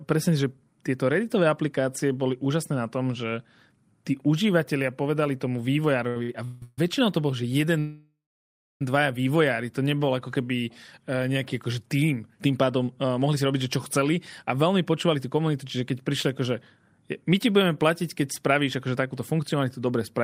presne, že tieto Redditové aplikácie boli úžasné na tom, že tí užívateľia povedali tomu vývojárovi a väčšinou to bol, že jeden, dvaja vývojári, to nebol ako keby e, nejaký akože tým. Tým pádom uh, mohli si robiť, že čo chceli a veľmi počúvali tú komunitu, čiže keď prišli akože my ti budeme platiť, keď spravíš akože takúto funkcionalitu, dobre, spravím